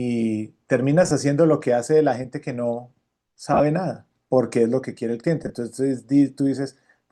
y terminas haciendo lo que hace la gente que no sabe nada, porque es lo que quiere el cliente. Entonces di- tú dices,